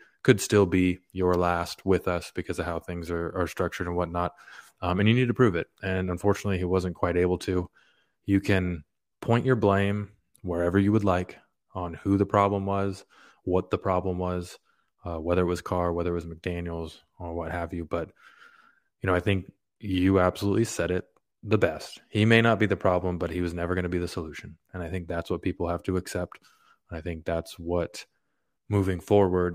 could still be your last with us because of how things are, are structured and whatnot um, and you need to prove it. And unfortunately, he wasn't quite able to. You can point your blame wherever you would like on who the problem was, what the problem was, uh, whether it was Carr, whether it was McDaniels, or what have you. But you know, I think you absolutely said it the best. He may not be the problem, but he was never going to be the solution. And I think that's what people have to accept. And I think that's what moving forward